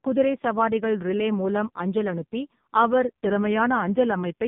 குதிரை சவாரிகள் ரிலே மூலம் அஞ்சல் அனுப்பி, அவர் திறமையான அஞ்சல் அமைப்பை